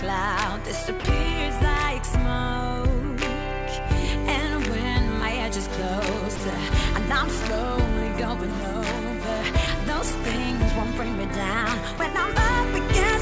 cloud disappears like smoke And when my eyes just close And I'm slowly going low